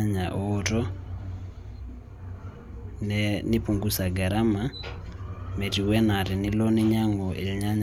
ilnyanya ooto nipungusa gharama metiu enaa tenilo ninyiang'u ilnyanya